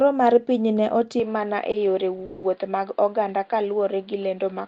mar piny ne otim mana e yore wuoth mag oganda kaluwore gi lendo makawuono.